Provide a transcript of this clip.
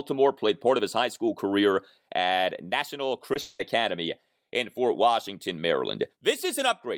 Baltimore, played part of his high school career at National Christian Academy in Fort Washington, Maryland. This is an upgrade